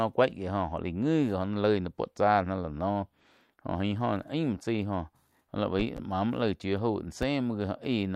noh cuái náh joh oh laig ngi jih loi nah puo tsá nah joh ain oh aim muoh tsai li baí ma mhuo laig chiu gjau se muo jih aíh